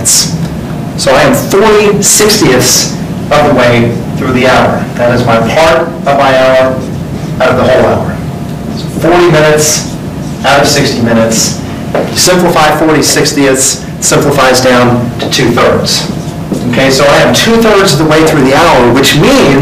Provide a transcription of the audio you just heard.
minutes. So I am 40 sixtieths of the way through the hour. That is my part of my hour out of the whole hour. It's 40 minutes out of 60 minutes. Simplify 40 60ths, simplifies down to 2 thirds. Okay, so I am two thirds of the way through the hour, which means